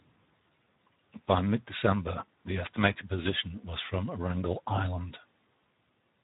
By mid-December the estimated position was from Wrangel Island.